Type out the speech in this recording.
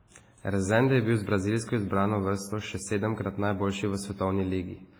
Rezende je bil z brazilsko izbrano vrsto še sedemkrat najboljši v svetovni ligi.